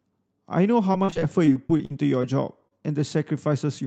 I know how much effort you put into your job and the sacrifices you